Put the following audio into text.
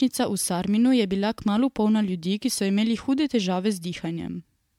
v Sarminu je bila kmalu polna ljudi, ki so imeli hude težave z dihanjem.